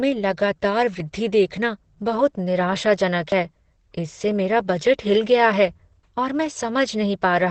में लगातार वृद्धि देखना बहुत निराशाजनक है। इससे मेरा बजट हिल गया है, और मैं समझ नहीं पा रहा